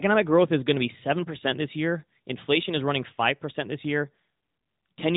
Economic growth is going to be 7% this year. Inflation is running 5% this year. 10